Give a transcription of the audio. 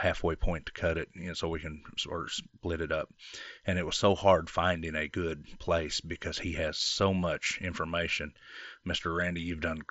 halfway point to cut it, you know, so we can or split it up. And it was so hard finding a good place because he has so much information. Mr. Randy, you've done